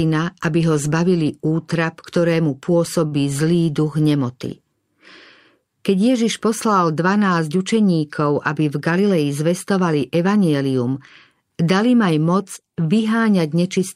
syna, aby ho zbavili útrap, ktorému pôsobí zlý duch nemoty. Keď Ježiš poslal 12 učeníkov, aby v Galilei zvestovali evanielium, dali maj aj moc vyháňať nečistých